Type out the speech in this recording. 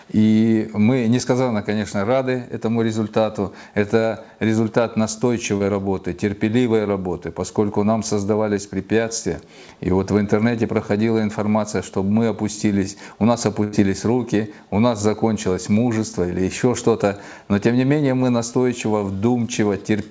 и мы несказанно, конечно, рады этому результату. Это результат настойчивой работы, терпеливой работы, поскольку нам создавались препятствия. И вот в интернете проходила информация, что мы опустились, у нас опустились руки, у нас закончилось мужество или еще что-то. Но тем не менее мы настойчиво, вдумчиво,